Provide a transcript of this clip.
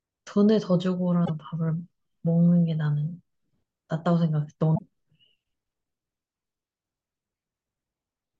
돈을 더 주고라도 밥을 먹는 게 나는 낫다고 생각해. 너는?